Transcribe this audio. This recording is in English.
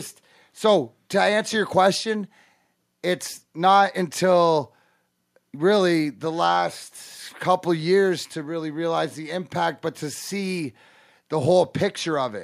just so to answer your question, it's not until really the last couple years to really realize the impact, but to see the whole picture of it,